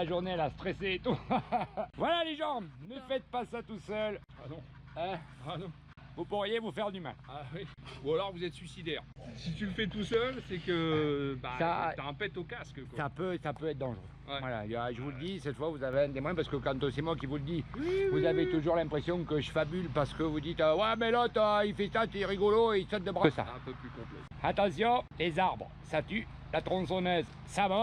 journée, elle a stressé et tout. voilà les gens, ne faites pas ça tout seul. Ah non. Hein ah non vous pourriez vous faire du mal. Ah oui. Ou alors vous êtes suicidaire. Si tu le fais tout seul, c'est que bah, t'as un pet au casque. Quoi. Ça, peut, être dangereux. Voilà, je vous le dis, cette fois vous avez un témoin parce que quand c'est moi qui vous le dis, vous avez toujours l'impression que je fabule parce que vous dites Ouais, mais l'autre ah, il fait ça, c'est rigolo, il saute de branche ça. Un peu plus complexe. Attention, les arbres, ça tue. La tronçonneuse, ça